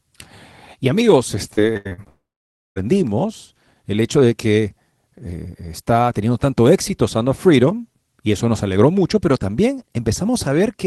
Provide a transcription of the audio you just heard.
Y amigos, este, sorprendimos el hecho de que eh, está teniendo tanto éxito Sound of Freedom, y eso nos alegró mucho, pero también empezamos a ver